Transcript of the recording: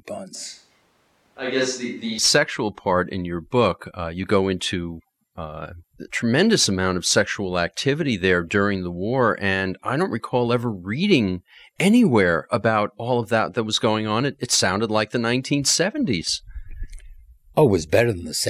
coupons. I guess the, the sexual part in your book, uh, you go into uh, a tremendous amount of sexual activity there during the war, and I don't recall ever reading anywhere about all of that that was going on. It, it sounded like the 1970s. Oh, it was better than the